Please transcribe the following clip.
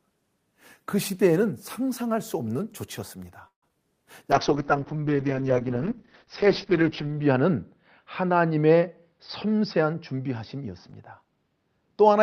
그 시대에는 상상할 수 없는 조치였습니다. 약속의 땅 분배에 대한 이야기는 새 시대를 준비하는 하나님의 섬세한 준비하심이었습니다. 또 하나의